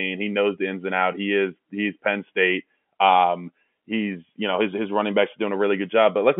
He knows the ins and out. He is he's Penn State. Um, he's you know his his running backs are doing a really good job. But like